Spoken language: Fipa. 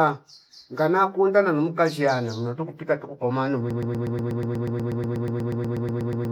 ngana kunda nalu mukaziyana muno tukupita tuku pamano munji